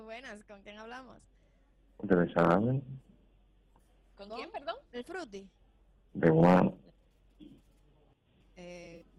Buenas, ¿con quién hablamos? De ¿Con quién, perdón? ¿El Frutti. De Juan. Eh,